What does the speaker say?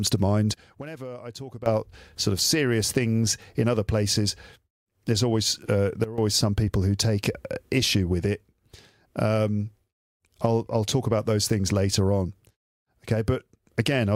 to mind whenever I talk about sort of serious things in other places. There's always uh, there are always some people who take uh, issue with it. Um, I'll I'll talk about those things later on. Okay, but again, I'll